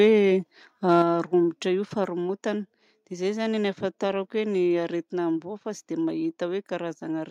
hoe romotra io faharomontana. Dia izay zany ahafantarako hoe aretina amboa fa tsy dia mahita hoe karazana